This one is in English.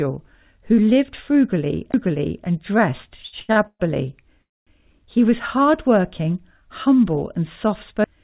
who lived frugally and dressed shabbily. He was hard working, humble, and soft spoken.